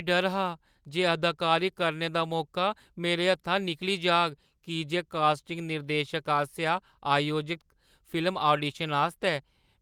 डर हा जे अदाकारी करने दा मौका मेरे हत्था निकली जाग की जे कास्टिंग निर्देशक आसेआ आयोजत फिल्म आडीशन आस्तै